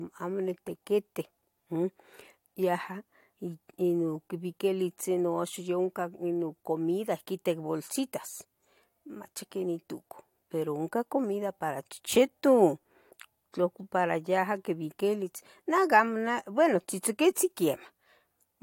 amo amo nitiquitih, mm yaha inon quibiquilitzinoa xiyoca inon comida quitic bolsitas machiquinituco pero ohcan comida para tochetu tlaco para yaha quibiquilits nacamo, bueno tla para tzitzicotzin quemah